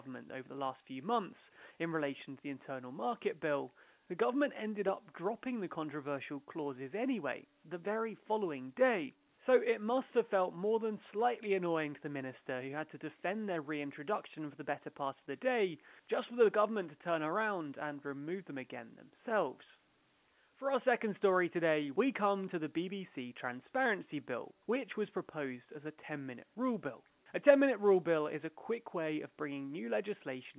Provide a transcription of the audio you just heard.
government over the last few months in relation to the Internal Market Bill, the government ended up dropping the controversial clauses anyway, the very following day. So it must have felt more than slightly annoying to the minister who had to defend their reintroduction for the better part of the day, just for the government to turn around and remove them again themselves. For our second story today, we come to the BBC Transparency Bill, which was proposed as a 10 minute rule bill. A 10 minute rule bill is a quick way of bringing new legislation